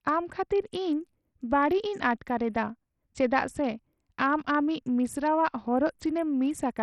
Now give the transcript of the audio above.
ᱟᱢ ᱠᱷᱟᱹᱛᱤᱨ ᱤᱧ ᱵᱟᱹᱲᱤᱡ ᱤᱧ ᱟᱴᱠᱟᱨ ᱮᱫᱟ ᱪᱮᱫᱟᱜ ᱥᱮ ᱟᱢ ᱟᱢᱤᱡ ᱢᱤᱥᱨᱟᱣᱟᱜ ᱦᱚᱨᱚᱜ ᱪᱤᱱᱮᱢ ᱢᱤᱥ ᱟᱠᱟᱫᱟ